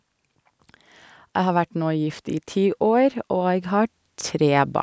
Jeg har vært nå gift i ti år, og har tre